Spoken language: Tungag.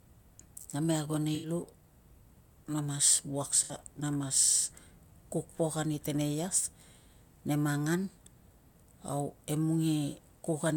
name ago nei lu na mas wuak sa na mas kuk pok ani teneias nem angan. Au emung i kuk ani